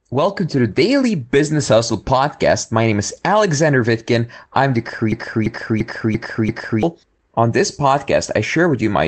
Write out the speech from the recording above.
Welcome to the Daily Business Hustle podcast. My name is Alexander Vitkin. I'm the creator Hustle. On this podcast, I share with you my